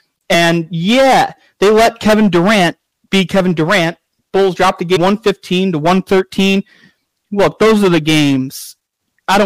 And yeah, they let Kevin Durant be Kevin Durant. Bulls dropped the game 115 to 113. Look, those are the games. I don't